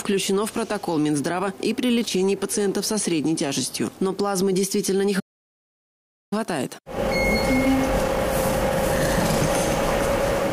включено в протокол Минздрава и при лечении пациентов со средней тяжестью. Но плазмы действительно не хватает.